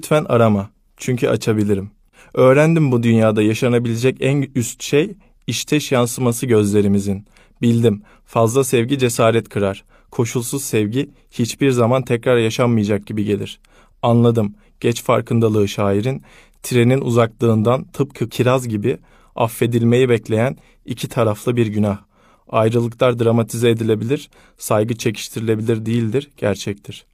lütfen arama. Çünkü açabilirim. Öğrendim bu dünyada yaşanabilecek en üst şey işteş yansıması gözlerimizin. Bildim. Fazla sevgi cesaret kırar. Koşulsuz sevgi hiçbir zaman tekrar yaşanmayacak gibi gelir. Anladım geç farkındalığı şairin trenin uzaklığından tıpkı kiraz gibi affedilmeyi bekleyen iki taraflı bir günah. Ayrılıklar dramatize edilebilir, saygı çekiştirilebilir değildir, gerçektir.